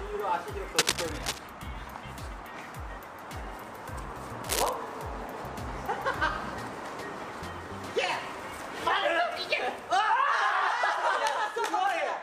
フー足広く太やおっいいやっぱり